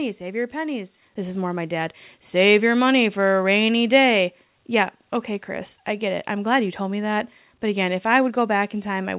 save your pennies. This is more my dad, save your money for a rainy day. Yeah, okay, Chris, I get it. I'm glad you told me that. But again, if I would go back in time, I